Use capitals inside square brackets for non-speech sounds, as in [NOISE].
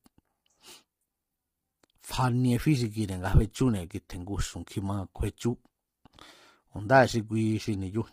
[NOISE] fanie fí xi kuine̱ nga kjuechúne̱ kitje̱ nguxu̱n kjima nga kjuechú, ndáa̱ xi kui xi